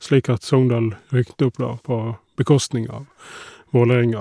Slik at Sogndal rykket opp, da, på bekostning av Vålerenga, da.